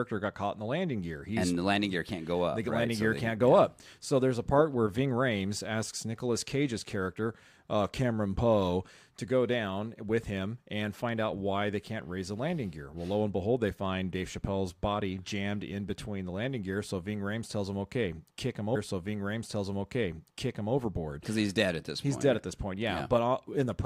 character got caught in the landing gear. He's, and the landing gear can't go up. The right? landing so gear they, can't go yeah. up. So there's a part where Ving Rhames asks Nicolas Cage's character, uh, Cameron Poe, to go down with him and find out why they can't raise the landing gear. Well, lo and behold, they find Dave Chappelle's body jammed in between the landing gear. So Ving Rhames tells him, okay, kick him overboard. Because he's dead at this he's point. He's dead at this point, yeah. yeah. But uh, in the